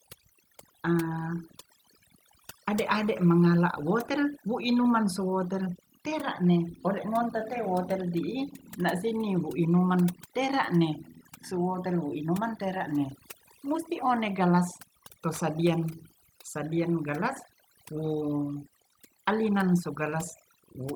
a ade-ade magala wotel wi inuman su woten tera ne ore ngoten ore monte te wotel ri'i nasingi wu inuman tera ne suo telu inuman tera ne musti one galas to sadiang sadianggalas wo alinan su galas wo